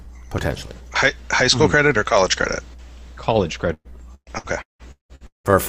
Potentially. High, high school mm credit or college credit? College credit. Okay. For a